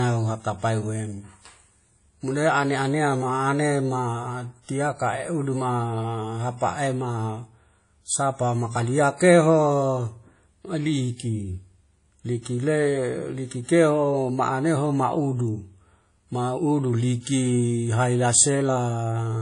nao o hakapae wem mune ane anea ma anea ma tiaka e'udu ma hapa'e ma sapa makaliake ho aliki liki le like keu o ma'ane hom ma'udu ma'udu liki hae la sela